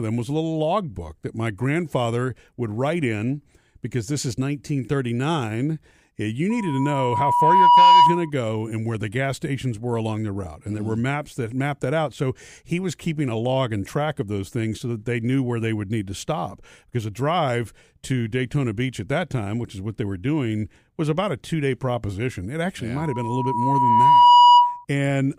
of them was a little log book that my grandfather would write in because this is 1939 you needed to know how far your car was going to go and where the gas stations were along the route. And there were mm. maps that mapped that out. So he was keeping a log and track of those things so that they knew where they would need to stop. Because a drive to Daytona Beach at that time, which is what they were doing, was about a two day proposition. It actually yeah. might have been a little bit more than that. And